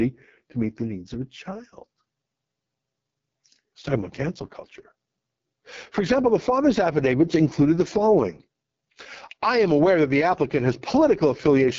to meet the needs of a child. It's talking about cancel culture. For example, the father's affidavits included the following I am aware that the applicant has political affiliations